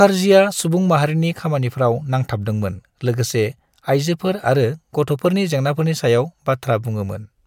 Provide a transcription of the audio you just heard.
मुखार्जीआ सुबुं माहारिनि खामानिफ्राव नांथाबदोंमोन लोगोसे आइजोफोर आरो गथ'फोरनि जेंनाफोरनि सायाव बाथ्रा बुङोमोन।